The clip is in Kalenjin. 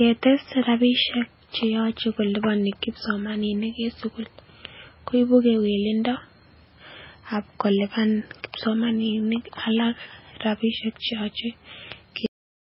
Ngetes rapisiek cheyoche koliboni kipsomaninik en sugul koibu kewelindo ak koliban kipsomaninik alak cheoche keboisien